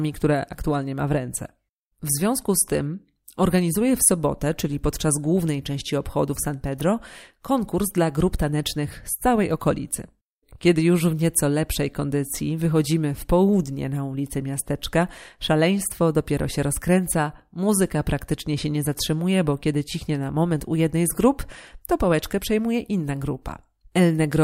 które aktualnie ma w ręce. W związku z tym organizuje w sobotę, czyli podczas głównej części obchodów San Pedro, konkurs dla grup tanecznych z całej okolicy. Kiedy już w nieco lepszej kondycji wychodzimy w południe na ulicę miasteczka, szaleństwo dopiero się rozkręca, muzyka praktycznie się nie zatrzymuje, bo kiedy cichnie na moment u jednej z grup, to pałeczkę przejmuje inna grupa. El Negro